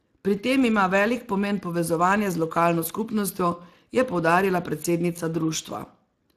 Pri tem ima velik pomen povezovanje z lokalno skupnostjo, je poudarila predsednica društva.